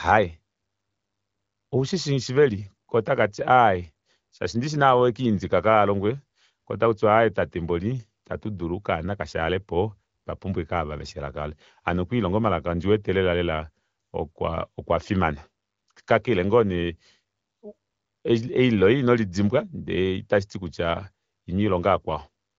Ai oushishi shiveli koo otakati aaye shaashi ndishi naave owekaindika kahalongwe koo takutiwa aaye tate mboli itatudulu okaana naka shaalepo otwapumbwa ashike ava veshi elaka aali hano okwiilonga omalaka ondiwete lela lela okwa okwafimana kakele ngoo nee eli loye inolidimbwa ndee itashiti kutya ino lilonga akwao